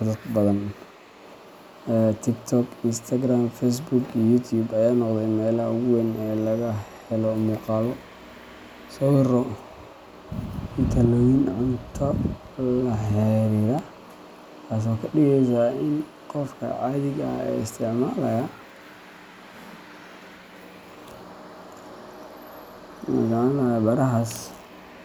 dad badan. TikTok, Instagram, Facebook, and YouTube ayaa noqday meelaha ugu weyn ee laga helo muuqaallo, sawirro, iyo talooyin cunto la xiriira, taasoo ka dhigeysa in qofka caadiga ah ee isticmaalaya barahaas